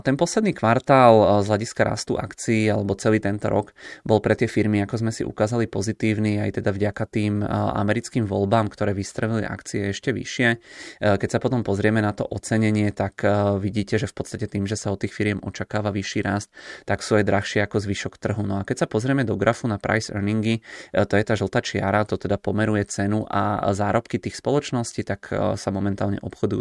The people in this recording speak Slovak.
a ten posledný kvartál e, z hľadiska rastu akcií alebo celý tento rok bol pre tie firmy, ako sme si ukázali, pozitívny aj teda vďaka tým e, americkým voľbám, ktoré vystrelili akcie ešte vyššie. Keď sa potom pozrieme na to ocenenie, tak vidíte, že v podstate tým, že sa od tých firiem očakáva vyšší rast, tak sú aj drahšie ako zvyšok trhu. No a keď sa pozrieme do grafu na price earningy, to je tá žltá čiara, to teda pomeruje cenu a zárobky tých spoločností, tak Eh, sa momentálne obchodujú